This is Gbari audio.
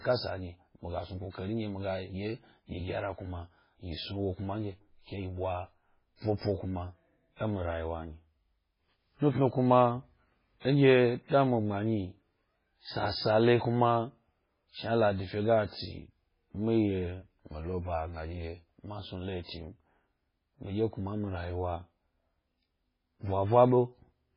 da mi gbma nyi, sasale kuma shnandye ladife ga tsimiye mi lo baba m. Miɗye kuma e mi rayiwa ɓwaɓwa ɓe